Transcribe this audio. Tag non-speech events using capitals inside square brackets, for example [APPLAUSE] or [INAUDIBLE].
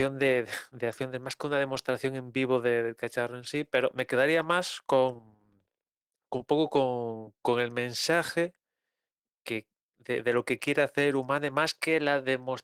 de, [LAUGHS] de acciones, más que una demostración en vivo del cacharro en sí, pero me quedaría más con, un poco con, el mensaje que, de, lo que quiere hacer Humane, más que la